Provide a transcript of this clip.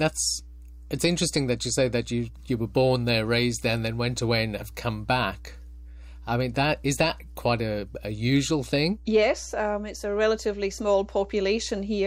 that's it's interesting that you say that you you were born there, raised there, and then went away and have come back. I mean, that is that quite a, a usual thing? Yes, um, it's a relatively small population here,